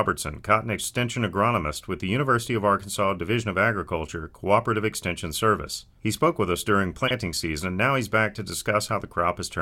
Robertson, Cotton Extension agronomist with the University of Arkansas Division of Agriculture Cooperative Extension Service. He spoke with us during planting season, and now he's back to discuss how the crop has